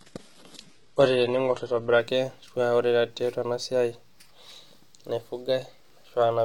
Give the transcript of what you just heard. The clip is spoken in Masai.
ore tening'orr aitobiraki ashua ore tiatua ena siai naifugay ashua